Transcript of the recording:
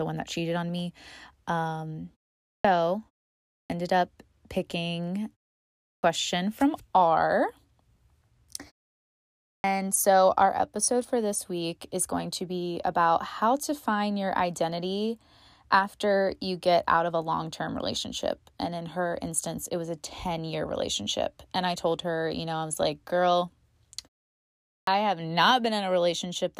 one that cheated on me. Um, so ended up picking question from R and so, our episode for this week is going to be about how to find your identity after you get out of a long term relationship. And in her instance, it was a 10 year relationship. And I told her, you know, I was like, girl, I have not been in a relationship